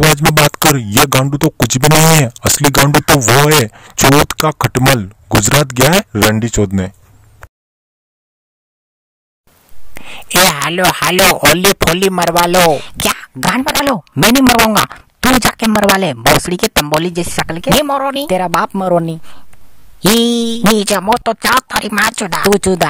आवाज में बात कर ये गांडू तो कुछ भी नहीं है असली गांडू तो वो है चूत का खटमल गुजरात गया है रंडी ने ए हालो हालो ओली फोली मरवा लो क्या गान मरा लो मैं नहीं मरवाऊंगा तू जाके मरवा ले भोसड़ी के तंबोली जैसी शक्ल के नहीं मरो नहीं तेरा बाप मरो नहीं ही नीचे मो तो जा तारी मार चुदा तू चुदा